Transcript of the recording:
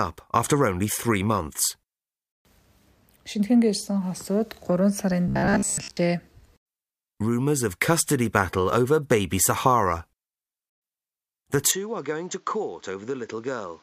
up after only 3 months. гэрсэн хосууд 3 сарын дараа салжээ. Rumors of custody battle over baby Sahara. The two are going to court over the little girl.